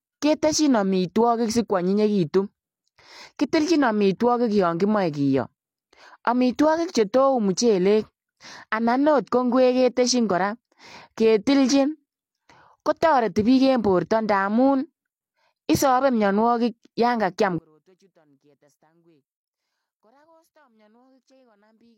keteshin omitwogik sikwonyinyekitun, kitilchin omitwogik yon kimoche kiyo omitwogik chetou muchelek anan oo ko inkwek keteshin koraa ketilchin kotoreti bik en borto ndamun isobe mionuokik en borto yon kakiam korotwechuton ketestaa inkwek koraa kosto mionuokik chekikonam bik